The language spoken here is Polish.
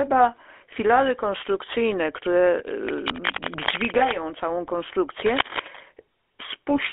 trzeba filary konstrukcyjne, które dźwigają całą konstrukcję, spuścić